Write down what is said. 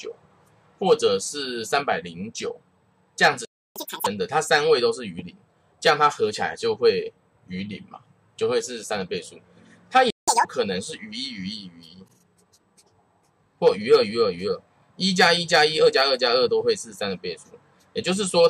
九，或者是三百零九。这样子去产生的，它三位都是余零，这样它合起来就会余零嘛，就会是三的倍数。它也有可能是余一、余一、余一，或余二、余二、余二，一加一加一，二加二加二，都会是三的倍数。也就是说，